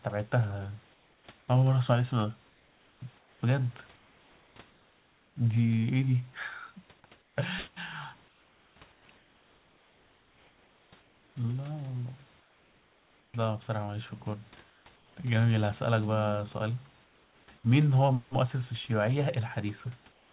استبعدتها اول مره اسمع الاسم ده بجد دي ايه دي لا لا بصراحه ماليش في الكوره جميل هسألك بقى سؤال مين هو مؤسس الشيوعية الحديثة؟